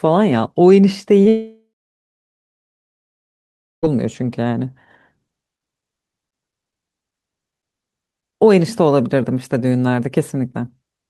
falan ya. O enişteyi yorulmuyor çünkü yani. O enişte olabilirdim işte düğünlerde kesinlikle.